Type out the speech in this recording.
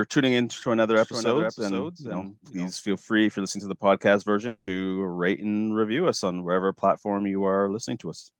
tuning in to another episodes and you know please feel free if you're listening to the podcast version to rate and review us on wherever platform you are listening to us